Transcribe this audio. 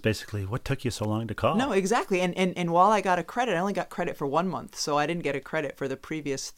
basically, "What took you so long to call?" No, exactly. And and and while I got a credit, I only got credit for one month, so I didn't get a credit for the previous